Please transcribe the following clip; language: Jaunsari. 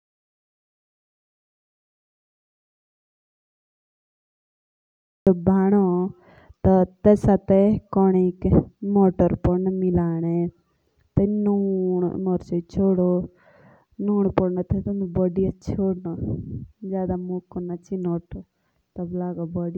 या